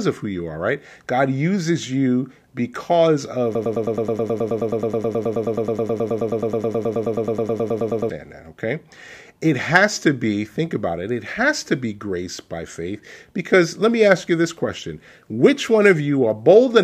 of who you are, right? God uses you because of understand that, okay? it has to be, think about it, it has to be grace by faith. Because let me ask you this question Which one of you are bold